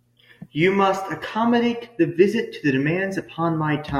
You must accommodate the visit to the demands upon my time.